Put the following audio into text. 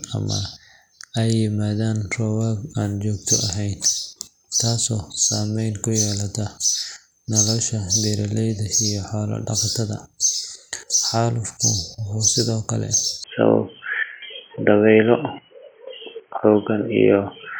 ama ay yimaadaan roobab aan joogto ahayn, taasoo saameyn ku yeelata nolosha beeraleyda iyo xoolo-dhaqatada. Xalufku wuxuu sidoo kale sababaa dabeylo xooggan iyo